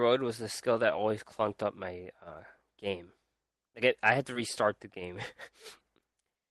Road was the skill that always clunked up my uh, game. Like I had to restart the game